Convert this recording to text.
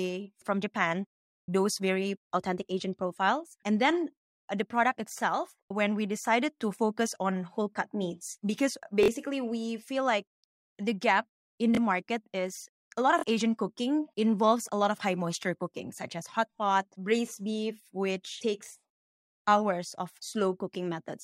from Japan, those very authentic Asian profiles. And then uh, the product itself when we decided to focus on whole cut meats because basically we feel like the gap in the market is a lot of Asian cooking involves a lot of high moisture cooking, such as hot pot, braised beef, which takes hours of slow cooking methods.